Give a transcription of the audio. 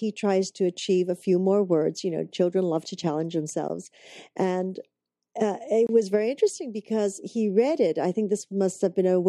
he tries to achieve a few more words. You know, children love to challenge themselves. And uh, it was very interesting because he read it. I think this must have been a